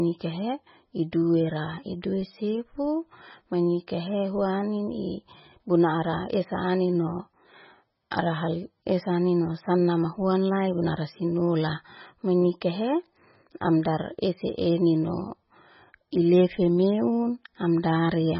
emnikehe iduira, idue sefu menikahe hua anin ibuna ara esa anino ara hal ara esanino sana mahua anlai munara seinula, munikahe am daran ese enino. I lefe meun am dari am